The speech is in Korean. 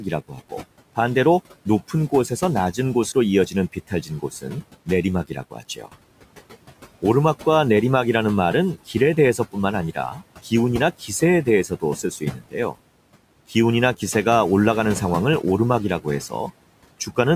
하고 반대로 높은 곳에서 낮은 곳으로 이어지는 비탈진 곳은 내리막이라고 하지요. 오르막과 내리막이라는 말은 길에 대해서뿐만 아니라 기운이나 기세에 대해서도 쓸 수 있는데요. 기운이나 기세가 올라가는 상황을 오르막이라고 해서 주가는